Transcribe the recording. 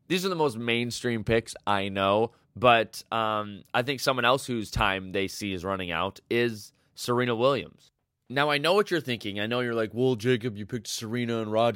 these are the most mainstream picks I know. But um, I think someone else whose time they see is running out is Serena Williams. Now I know what you're thinking. I know you're like, well, Jacob, you picked Serena and Roger.